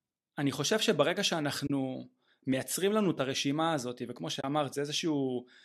אני חושב שברגע שאנחנו מייצרים לנו את הרשימה הזאת, וכמו שאמרת, זה איזשהו